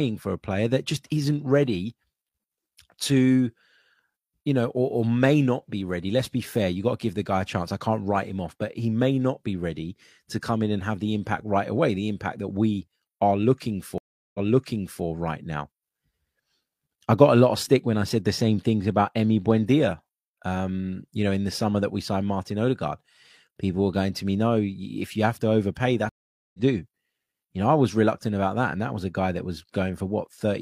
for a player that just isn't ready to, you know, or, or may not be ready. Let's be fair. You got to give the guy a chance. I can't write him off, but he may not be ready to come in and have the impact right away, the impact that we are looking for right now. I got a lot of stick when I said the same things about Emi Buendia, um, you know, in the summer that we signed Martin Odegaard. People were going to me, no, if you have to overpay, that's do. You know, I was reluctant about that. And that was a guy that was going for what,